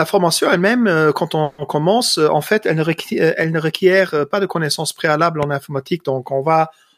formation elle-même, quand on commence, en fait, elle ne, requiert, elle ne requiert pas de connaissances préalables en informatique. Donc, on va,